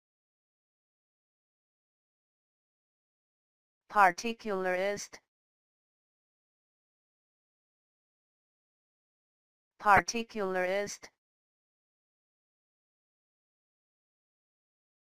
particularist particularist